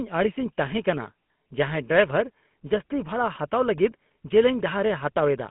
ᱤᱧ ᱟᱹᱲᱤᱥᱤᱧ ᱛᱟᱦᱮᱸ ᱠᱟᱱᱟ ᱡᱟᱸᱦᱟᱭ ᱰᱨᱟᱭᱵᱷᱟᱨ ᱡᱟᱹᱥᱛᱤ ᱵᱷᱟᱲᱟ ᱦᱟᱛᱟᱣ ᱞᱟᱹᱜᱤᱫ ᱡᱮᱞᱮᱧ ᱰᱟᱦᱟᱨᱮ ᱦᱟᱛᱟᱣᱮᱫᱟ ᱾